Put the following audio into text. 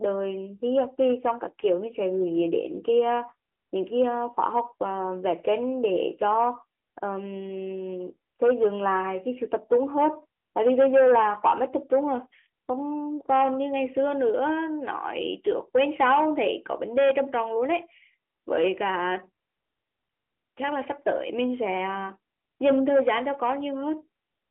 đời thi học kỳ xong các kiểu mình sẽ gửi đến cái ờ, những cái ờ, khóa học ờ, vẽ tranh để cho um, thế dừng lại cái sự tập trung hết tại vì bây giờ là quá mất tập trung rồi không còn như ngày xưa nữa nói trước quên sau thì có vấn đề trầm trọng luôn đấy với cả chắc là sắp tới mình sẽ dành thời gian cho con nhiều hơn